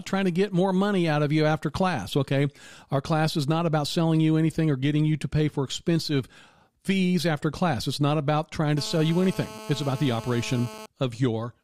trying to get more money out of you after class, okay? Our class is not about selling you anything or getting you to pay for expensive fees after class. It's not about trying to sell you anything. It's about the operation of your